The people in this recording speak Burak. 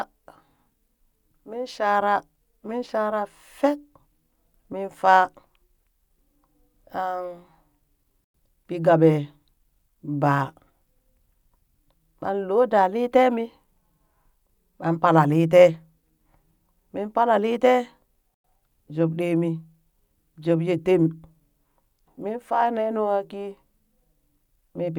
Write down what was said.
min shara miin shara fek min faa ɓan pii gabe baa, ɓang loo daa litee mii ɓan pala litee min pala litee, jub yee ɗee mii, jub yee tem, min faa nee nungha kii mii